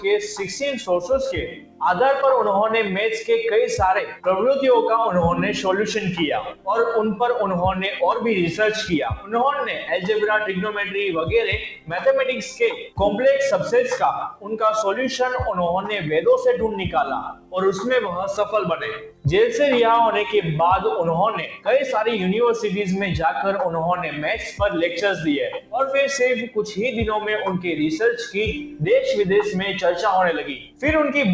के 16 सोर्सेस के आधार पर उन्होंने मैथ्स के कई सारे प्रवृत्तियों का उन्होंने सॉल्यूशन किया और उन पर उन्होंने और भी रिसर्च किया उन्होंने एल्जेब्रा ट्रिग्नोमेट्री वगैरह मैथमेटिक्स के कॉम्प्लेक्स सबसेट्स का उनका सॉल्यूशन उन्होंने वेदों से ढूंढ निकाला और उसमें वह सफल बने जेल से रिहा होने के बाद उन्होंने कई सारी यूनिवर्सिटीज में जाकर उन्होंने मैथ्स पर लेक्चर्स दिए और फिर सिर्फ कुछ ही दिनों में उनके रिसर्च की देश विदेश में चर्चा होने लगी फिर उनकी